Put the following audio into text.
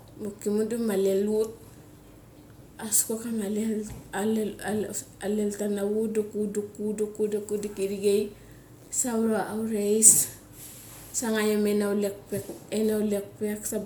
doki mundu ma alel ut. As chok chama lelta na ut doki ut doki ut doki ire chei sa aures, sa ngaiom ina vlekvek. Sa